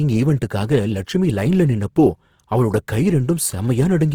ஈவண்டுக்காக லட்சுமி லைன்ல நின்னப்போ அவளோட கை ரெண்டும் செமையா